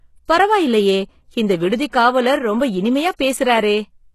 பரவாயில்லையே இந்த விடுதி காவலர் ரொம்ப இனிமையா பேசுறாரே